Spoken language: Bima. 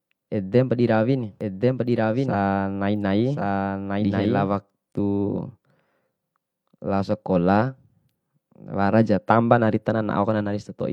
edempa dirawini, sanai nai dihela waktu lao sakola, waraja tamba nari tananao kananari setoire,